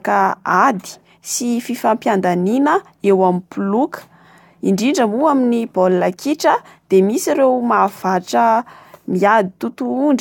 ady sy fifampiadanina eo amin'ny mpiloka. Indrindra moa amin'ny baolina kitra, de misy ireo mahavatra miady totohondry.